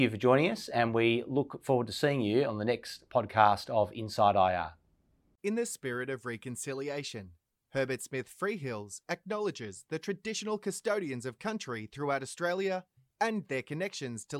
you for joining us, and we look forward to seeing you on the next podcast of Inside IR. In the spirit of reconciliation, Herbert Smith Freehills acknowledges the traditional custodians of country throughout Australia and their connections to